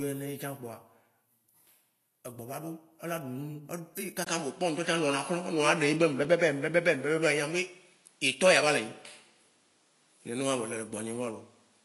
yonè etsã kpoa, egbɔ va ɖo. E la ɖunu. Eyi kaka be kpɔm koa, eyi kaka be kpɔm ŋtɔtsa, e nɔna xlɔ, e nɔna ɖe be ŋ bebebe ŋ bebebe ŋ bebebe nya be ye tɔ eya va le yi. Nene ma be le le gbɔnyĩ ema lo.